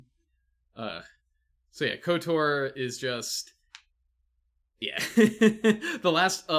Uh, so yeah, Kotor is just, yeah. the last